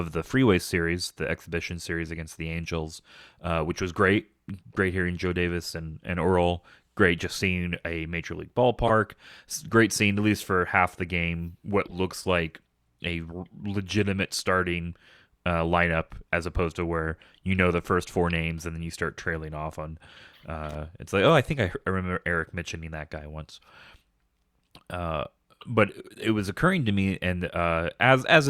the Freeway series, the exhibition series against the Angels, uh, which was great. Great hearing Joe Davis and and Orel. Great just seeing a major league ballpark. Great seeing at least for half the game what looks like a legitimate starting uh, lineup as opposed to where you know the first four names and then you start trailing off on. Uh, it's like, oh, I think I, I remember Eric mentioning that guy once. Uh, but it was occurring to me, and uh, as as